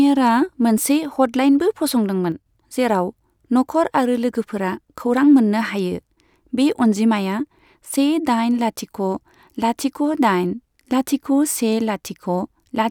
कमेयरा मोनसे हटलाइनबो फसंदोंमोन, जेराव नखर आरो लोगोफोरा खौरां मोननो हायो, बे अनजिमाया से दाइन लाथिख' लाथिख'दाइन लाथिख' से लाथिख'